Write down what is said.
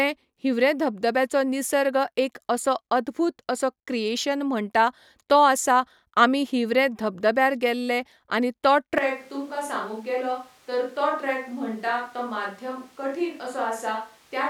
हीवरेम धबधब्याचो निसर्ग एक असो अद्भुत असो क्रिऐशन म्हणटा तो आसा आमी हीवरेम धबधब्यार गेल्ले आनी तो ट्रेक तुमकां सांगूंक गेलो तर तो ट्रेक म्हणटा तो मध्याम कठिण असो आसा त्या